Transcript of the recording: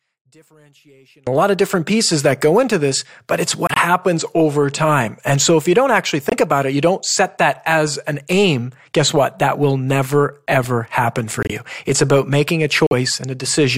differentiation, a lot of different pieces that go into this, but it's what happens over time. And so if you don't actually think about it, you don't set that as an aim, guess what? That will never, ever happen for you. It's about making a choice and a decision